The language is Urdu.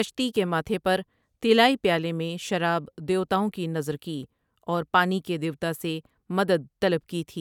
کشتی کے ماتھے پر طلائی پیالے میں شراب دیوتاؤں کی نذر کی اور پانی کے دیوتا سے مدد طلب کی